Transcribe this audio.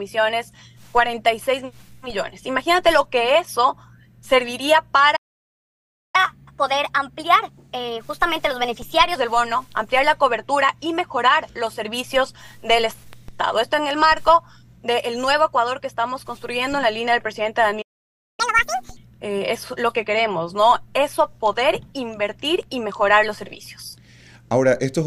comisiones 46 millones. Imagínate lo que eso serviría para poder ampliar eh, justamente los beneficiarios del bono, ampliar la cobertura y mejorar los servicios del Estado. Esto en el marco del nuevo Ecuador que estamos construyendo en la línea del presidente Daniel Novoa Sin. Eh, es lo que queremos, ¿no? Eso, poder invertir y mejorar los servicios. Ahora, estos